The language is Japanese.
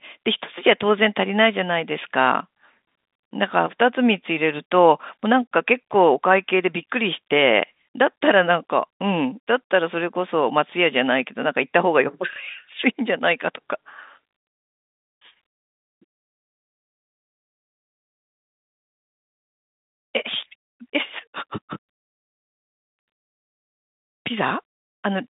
で、一つじゃ当然足りないじゃないですか。だから二つ三つ入れると、もうなんか結構お会計でびっくりして、だったらなんか、うん、だったらそれこそ松屋じゃないけど、なんか行った方がよく 安いんじゃないかとか。え、しえ、ピザあの、